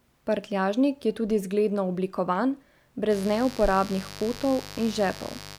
Prtljažnik je tudi zgledno oblikovan, brez neuporabnih kotov in žepov.